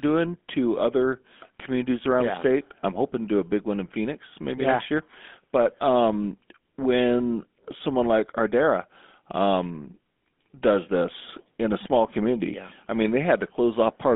doing to other communities around yeah. the state. I'm hoping to do a big one in Phoenix maybe yeah. next year. But um, when someone like Ardera um, does this, in a small community. Yeah. I mean, they had to close off part